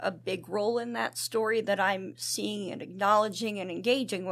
a big role in that story that I'm seeing and acknowledging and engaging